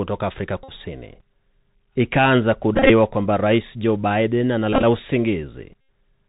kutoka Afrika Kusini ikaanza kudaiwa kwamba Rais Joe Biden analala usingizi.